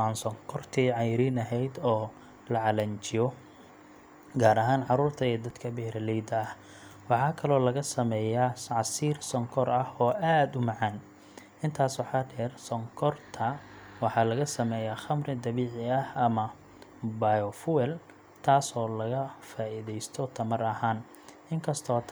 cunaaan sonkortii cayriin ahayd oo la calaanjiyo, gaar ahaan carruurta iyo dadka beeraleyda ah. Waxaa kaloo laga sameeyaa casiir sonkor ah oo aad u macaan. Intaas waxaa dheer, sonkorta waxaa laga sameeyaa khamri dabiici ah ama biofuel, taasoo laga faa'iideysto tamar ahaan, inkastoo